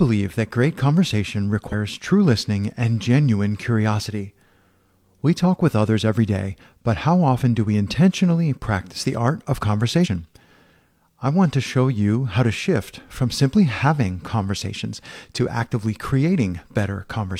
believe that great conversation requires true listening and genuine curiosity. We talk with others every day, but how often do we intentionally practice the art of conversation? I want to show you how to shift from simply having conversations to actively creating better conversations.